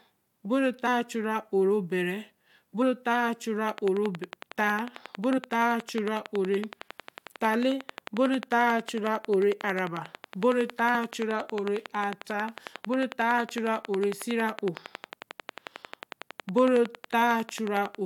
obo ree haa a-chuu re ō ru bere obo ree haa a-chuu re ō re haa obo ree haa a-chuu re ō re haa lee obo ree haa a-chuu re ō re aa ra ba obo ree haa a-chuu re o re aa haa obo ree haa a-chuu re ō re sie ra o obo ree haa a-chuu re